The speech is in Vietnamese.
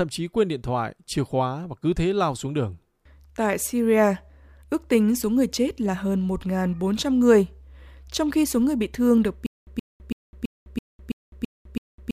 thậm chí quên điện thoại, chìa khóa và cứ thế lao xuống đường. Tại Syria, ước tính số người chết là hơn 1.400 người – trong khi số người bị thương được